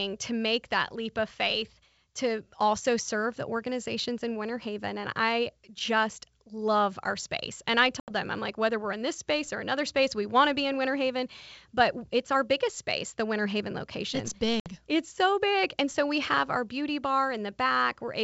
to make that leap of faith to also serve the organizations in Winter Haven. And I just love our space. And I told them, I'm like, whether we're in this space or another space, we want to be in Winter Haven, but it's our biggest space, the Winter Haven location. It's big. It's so big. And so we have our beauty bar in the back. We're